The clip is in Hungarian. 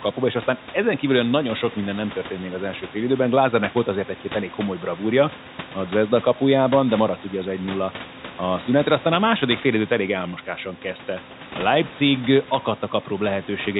kapuba, és aztán ezen kívül nagyon sok minden nem történt még az első fél időben. Glazernek volt azért egy-két elég komoly bravúrja, a Zvezda kapujában, de maradt ugye az 1-0 a szünetre. Aztán a második félidőt elég elmoskásan kezdte a Leipzig, akadtak apróbb lehetőségei